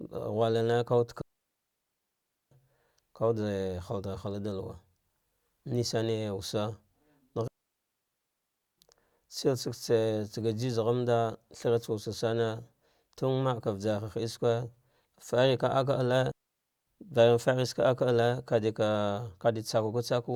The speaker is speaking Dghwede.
ghuliliny kawude ka kawude hal kawude kala kaliwude ka vawude hatdagharhala da luwa nisane wusa, ghe tunshine tse jiji ghanɗa tsa wusa same tun maka vasarha he esque farika akule bayan faritsa akale, kadika kadika kaditsakava tsa